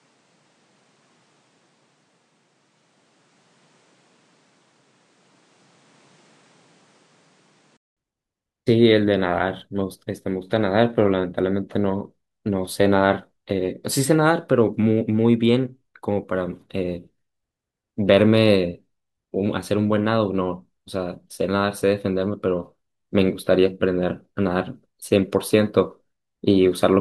Sí, el de nadar. Me gusta, este, me gusta nadar, pero lamentablemente no, no sé nadar. Eh, sí sé nadar, pero muy, muy bien como para eh, verme un- hacer un buen nado. No, o sea, sé nadar, sé defenderme, pero me gustaría aprender a nadar 100% y usarlo